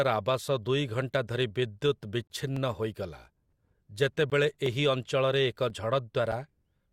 ଆବାସ ଦୁଇ ଘଣ୍ଟା ଧରି ବିଦ୍ୟୁତ୍ ବିଚ୍ଛିନ୍ନ ହୋଇଗଲା, ଯେତେବେଳେ ଏହି ଅଞ୍ଚଳରେ ଏକ ଝଡ଼ଦ୍ଵାରା